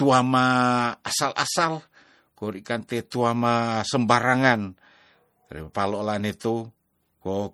tuama asal- asal kori kante tuama sembarangan rem palola netou ko